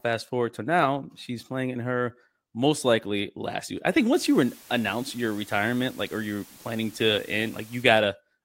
fast forward to now, she's playing in her most likely last year. I think once you re- announce your retirement, like or you're planning to end, like you gotta.